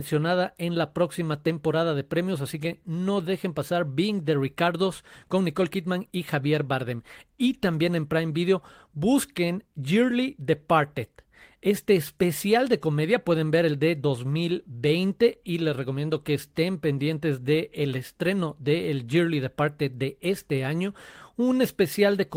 mencionada en la próxima temporada de premios, así que no dejen pasar Being the Ricardos con Nicole Kidman y Javier Bardem. Y también en Prime Video busquen Yearly Departed. Este especial de comedia pueden ver el de 2020 y les recomiendo que estén pendientes del estreno de El Yearly de parte de este año. Un especial de